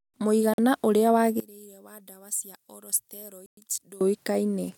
mũigana ũrĩa wagĩrĩire wa ndawa cia oral steroids ndũĩkaine.